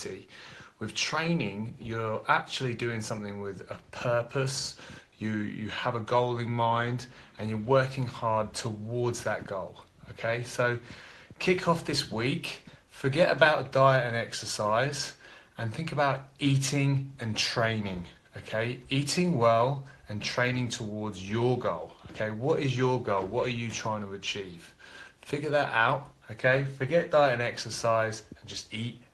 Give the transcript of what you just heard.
With training, you're actually doing something with a purpose, you, you have a goal in mind and you're working hard towards that goal. Okay, so kick off this week, forget about diet and exercise, and think about eating and training. Okay, eating well and training towards your goal. Okay, what is your goal? What are you trying to achieve? Figure that out. Okay, forget diet and exercise and just eat